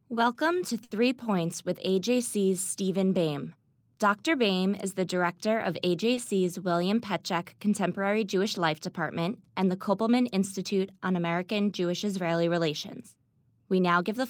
Welcome to Three Points with AJC's Steven Bayme. Dr. Bayme is the director of AJC's William Petschek Contemporary Jewish Life Department and the Koppelman Institute on American Jewish Israeli Relations. We now give the